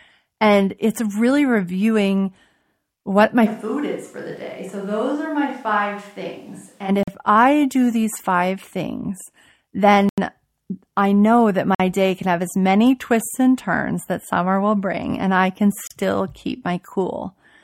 And it's really reviewing what my food is for the day. So those are my five things. And if I do these five things, then I know that my day can have as many twists and turns that summer will bring, and I can still keep my cool.